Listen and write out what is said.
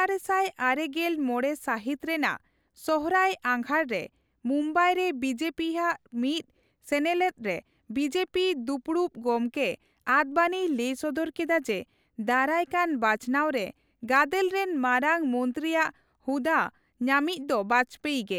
ᱜᱮᱞᱟᱨᱮᱥᱟᱭ ᱟᱨᱮ ᱜᱮᱞ ᱢᱚᱲᱮ ᱥᱟᱦᱤᱛ ᱨᱮᱱᱟᱜ ᱥᱚᱦᱨᱟᱭᱼᱟᱜᱷᱟᱲ ᱨᱮ ᱢᱩᱢᱵᱟᱭᱨᱮ ᱵᱤᱡᱮᱯᱤ ᱦᱟᱜ ᱢᱤᱫ ᱥᱮᱱᱮᱞᱮᱫᱨᱮ ᱵᱤᱡᱮᱯᱤ ᱫᱩᱯᱩᱲᱩᱵ ᱜᱚᱢᱠᱮ ᱟᱰᱵᱟᱱᱤᱭ ᱞᱟᱹᱭ ᱥᱚᱫᱚᱨ ᱠᱮᱫᱟ ᱡᱮ, ᱫᱟᱨᱟᱭᱠᱟᱱ ᱵᱟᱪᱷᱱᱟᱣ ᱨᱮ ᱜᱟᱫᱮᱞᱨᱮᱱ ᱢᱟᱨᱟᱝ ᱢᱚᱱᱛᱨᱤᱟᱜ ᱦᱩᱫᱟᱹ ᱧᱟᱢᱤᱡ ᱫᱚ ᱵᱟᱡᱽᱯᱮᱭᱤ ᱜᱮ